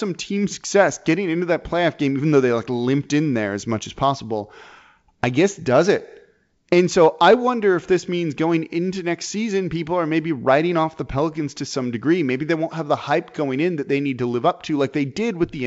some team success getting into that playoff game, even though they like limped in there as much as possible, I guess does it. And so I wonder if this means going into next season, people are maybe writing off the Pelicans to some degree. Maybe they won't have the hype going in that they need to live up to like they did with the